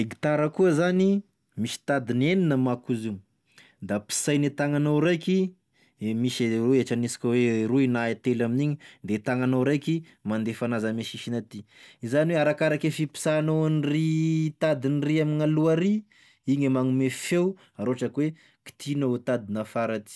gitara koa zany misy tadiny enina mako izy io, da pisaine tagnanao raiky e misy e oe ohatry aniatsika oe roy na telo amin'igny de tagnanao raiky mandefa anazy ame sisiny aty, izany oe arakarake fipisahanao an'iry tadiny ry amign'aloha iry igny e magnome feo raha ohatry ka oe kitihinao e tadiny afara aty.